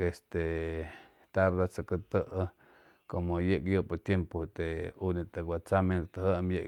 este tabla chʉcʉtʉʉ como yeg yʉpʉ tiempu te une wa tzame nʉctʉjʉam yei